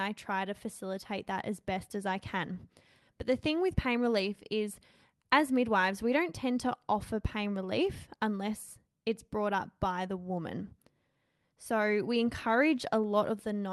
I try to facilitate that as best as I can. But the thing with pain relief is as midwives, we don't tend to offer pain relief unless it's brought up by the woman. So, we encourage a lot of the non